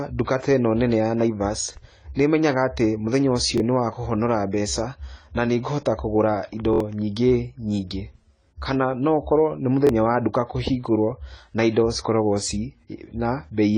duka ta ĩno nene ya Naivas, nĩmenyaga atĩ mũthenya ũcio nĩ wa kũhonora mbeca na nĩ ikũhota kũgũra indo nyingĩ nyingĩ, kana no ũkorwo nĩ mũthenya wa duka kũhingũrwo, na indo cikoragwo ciĩna bei